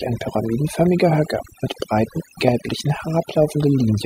ein pyramidenförmiger Höcker mit breiten, gelblichen herab laufenden Linien.